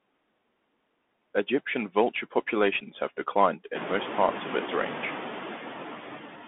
Egyptian vulture populations have declined in most parts of its range.